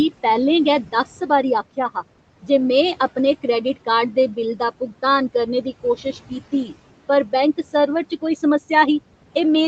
पैह्लें गै दस बारी आखेआ हा जे में अपने क्रैडिट कार्ड दे बिल दा भुगतान करने दी कोशश कीती पर बैंक सर्वर च कोई समस्या ही। एह् मेरी